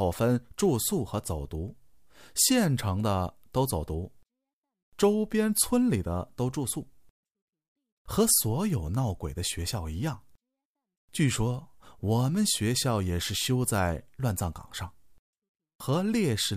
候分住宿和走读，县城的都走读。周边村里的都住宿，和所有闹鬼的学校一样。据说我们学校也是修在乱葬岗上，和烈士